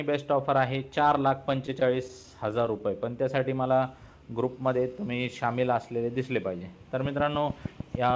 best offer आहे चार लाख पंचेचाळीस हजार रुपये पण त्यासाठी मला ग्रुपमध्ये तुम्ही सामील असलेले दिसले पाहिजे तर मित्रांनो या लोन